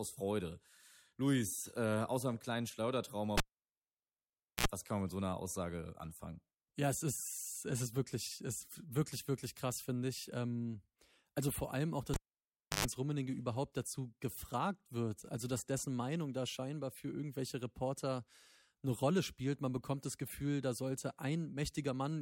aus Freude. Luis, äh, außer einem kleinen Schleudertrauma was kann man mit so einer Aussage anfangen? Ja, es ist, es ist wirklich, es ist wirklich, wirklich krass, finde ich. Ähm, also vor allem auch, dass Karl-Heinz Rummenigge überhaupt dazu gefragt wird. Also dass dessen Meinung da scheinbar für irgendwelche Reporter eine Rolle spielt. Man bekommt das Gefühl, da sollte ein mächtiger Mann